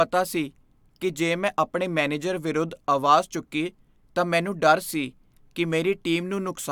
ਪਤਾ ਸੀ ਕਿ ਜੇ ਮੈਂ ਆਪਣੇ ਮੈਨੇਜਰ ਵਿਰੁੱਧ ਆਵਾਜ਼ ਚੁੱਕੀ ਤਾਂ ਮੈਨੂੰ ਡਰ ਸੀ ਕਿ ਮੇਰੀ ਟੀਮ ਨੂੰ ਨੁਕਸਾਨ